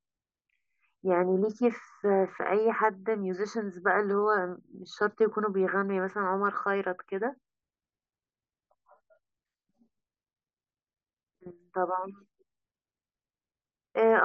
يعني ليكي في, في اي حد ميوزيشنز بقى اللي هو مش شرط يكونوا بيغنوا يعني مثلا عمر خيرت كده طبعا اه